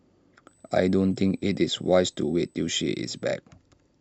I don't think IT is wise to wait till she is back